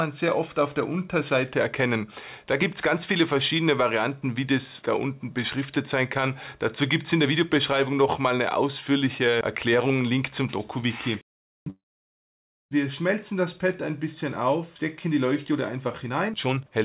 man sehr oft auf der Unterseite erkennen. Da gibt es ganz viele verschiedene Varianten, wie das da unten beschriftet sein kann. Dazu gibt es in der Videobeschreibung nochmal eine ausführliche Erklärung, Link zum Doku-Wiki. Wir schmelzen das Pad ein bisschen auf, stecken die Leuchtdiode einfach hinein. Schon